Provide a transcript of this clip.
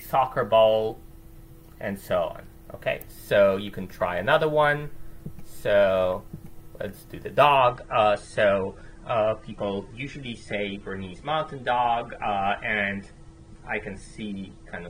soccer ball, and so on. Okay, so you can try another one. So let's do the dog. Uh, so uh, people usually say Bernese Mountain Dog, uh, and I can see kind of